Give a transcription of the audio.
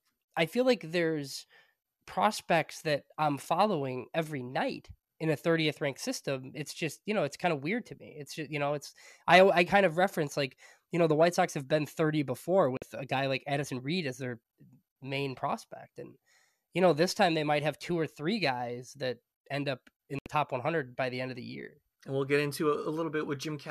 I feel like there's prospects that I'm following every night in a 30th ranked system. It's just, you know, it's kind of weird to me. It's just, you know, it's, I, I kind of reference like, you know, the White Sox have been 30 before with a guy like Edison Reed as their main prospect. And, you know, this time they might have two or three guys that end up in top 100 by the end of the year. And we'll get into a, a little bit with Jim